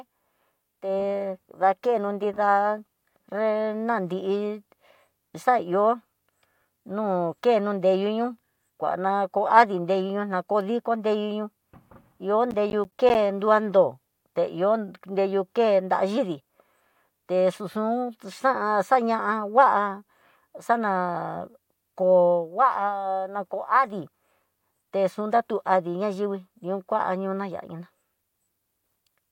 té dakeno nrida, nre dandí xa ihó no kenó nreyú ñoo kuana ko adi nreyu kodiko nreyuno ihó nreyu ké duandó ta hó nreyu ke nrá yeli té xuxun té xaña kuan xana ho ngua na ko adí té xu tatu nayivii ñoo va nayali.